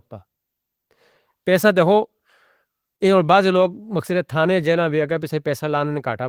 سکتا۔ پیسہ دیکھو اے اور بعض لوگ مقصد ہے تھانے جینا بھی ہے کہ پیسہ لانے نے کٹا